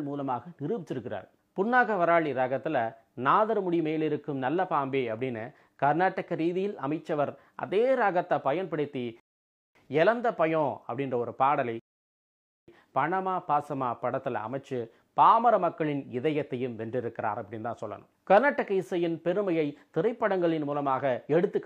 மூலமாக நிரூபிச்சிருக்கிறார் புன்னாக வராளி ராகத்தில் நாதர்முடி மேலிருக்கும் நல்ல பாம்பே அப்படின்னு கர்நாடக ரீதியில் அமைச்சவர் அதே ராகத்தை பயன்படுத்தி இழந்த பயம் அப்படின்ற ஒரு பாடலை பணமா பாசமா படத்தில் அமைச்சு பாமர மக்களின் இதயத்தையும் வென்றிருக்கிறார் அப்படின்னு தான் சொல்லணும் கர்நாடக இசையின் பெருமையை திரைப்படங்களின் மூலமாக எடுத்து